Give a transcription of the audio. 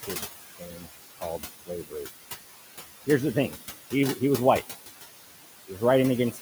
wicked thing called slavery. Here's the thing he, he was white, he's writing against